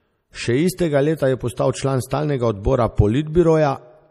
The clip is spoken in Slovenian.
Še istega leta je postal član stalnega odbora politbiroja,